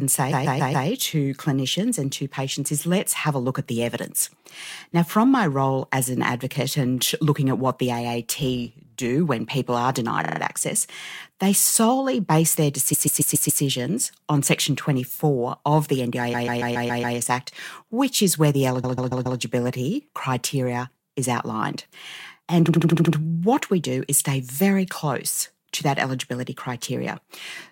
say to clinicians and to patients is let's have a look at the evidence. Now, from my role as an advocate and looking at what the AAT do when people are denied access, they solely base their decisions on Section 24 of the NDIS Act, which is where the eligibility criteria is outlined. And what we do is stay very close to that eligibility criteria.